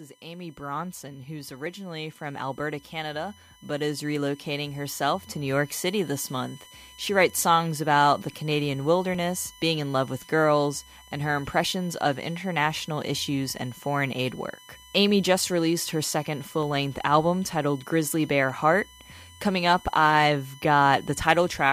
is Amy Bronson, who's originally from Alberta, Canada, but is relocating herself to New York City this month. She writes songs about the Canadian wilderness, being in love with girls, and her impressions of international issues and foreign aid work. Amy just released her second full length album titled Grizzly Bear Heart. Coming up, I've got the title track